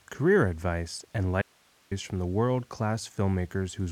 career advice, and life from the world class filmmakers whose